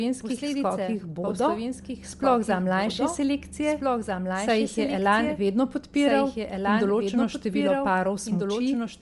Posledice pa v slovenskih skokih bodo, sploh za mlajše selekcije, saj jih je Elan vedno podpiral in določeno